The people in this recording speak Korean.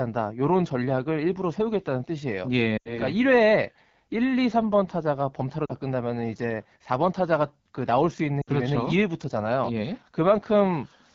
배치한다. 요런 전략을 일부러 세우겠다는 뜻이에요. 예. 1회에 1, 2, 3번 타자가 범타로 끝나면 이제 4번 타자가 그 나올 수 있는 기회는 그렇죠. 2회부터잖아요. 예. 그만큼